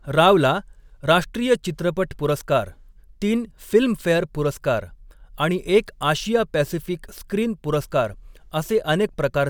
रावला राष्ट्रीय चित्रपट पुरस्कार, तीन फिल्मफेअर पुरस्कार आणि एक आशिया पॅसिफिक स्क्रीन पुरस्कार असे अनेक प्रकारचे